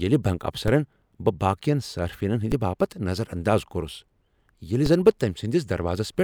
ییٚلہ بنٛک افسرن بہٕ باقین صارفینن ہنٛدِ باپت نظر انداز کوٚرس ، ییٚلہ زن بہٕ تٔمۍ سٕنٛدس دروازس پیٹھ